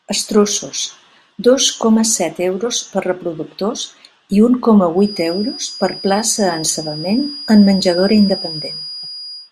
Estruços: dos coma set euros per reproductors i un coma huit euros per plaça encebament en menjadora independent.